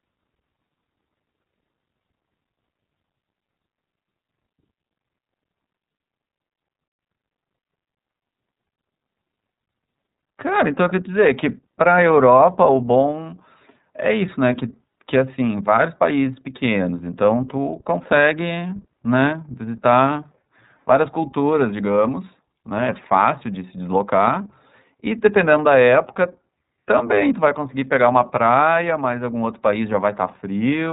Cara, então eu quero dizer que para a Europa o bom é isso, né? Que, que assim, vários países pequenos, então tu consegue, né, visitar várias culturas, digamos, né? É fácil de se deslocar. E dependendo da época, também tu vai conseguir pegar uma praia, mas algum outro país já vai estar frio,